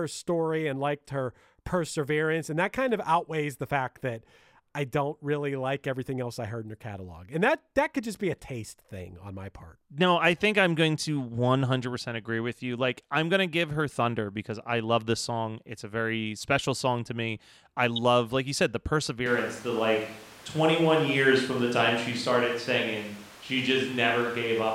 story and liked her perseverance. And that kind of outweighs the fact that I don't really like everything else I heard in her catalog. And that that could just be a taste thing on my part. No, I think I'm going to 100% agree with you. Like I'm going to give her thunder because I love this song. It's a very special song to me. I love like you said the perseverance, the like 21 years from the time she started singing, she just never gave up